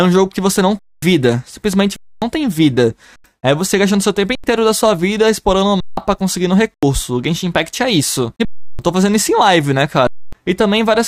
um jogo que você não vida. Simplesmente não tem vida. É você gastando seu tempo inteiro da sua vida explorando o mapa, conseguindo recurso. O Genshin Impact é isso. E tô fazendo isso em live, né, cara? E também várias